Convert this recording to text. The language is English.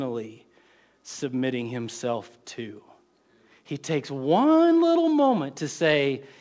submitting himself to. He takes one little moment to say,